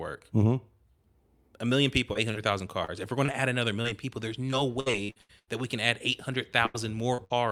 work. Mm-hmm a million people, 800,000 cars. If we're going to add another million people, there's no way that we can add 800,000 more cars